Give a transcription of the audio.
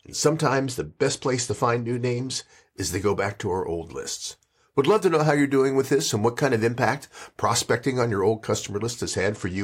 And sometimes the best place to find new names is to go back to our old lists. Would love to know how you're doing with this and what kind of impact prospecting on your old customer list has had for you